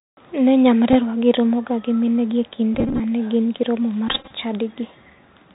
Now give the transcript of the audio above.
Ne nyamrerwagi romoga gi minegi e kinde mane gin gi romo mag chadigi.